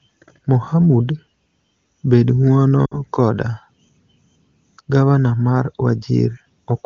Mohamud: Bed ng'uono koda, Gavana mar Wajir